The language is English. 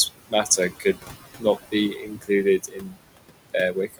matter could not be included in Berwick